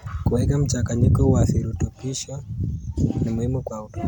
Kuweka mchanganyiko wa virutubisho ni muhimu kwa udongo.